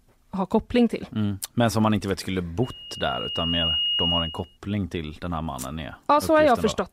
har koppling till. Mm. Men som man inte vet skulle bott där utan mer de har en koppling till den här mannen. Är ja, så har jag då. förstått